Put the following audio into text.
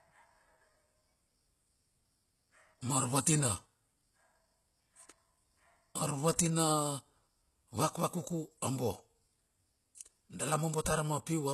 marvatina ar vatina vakvakuku a bo. Dala mombotar mapiu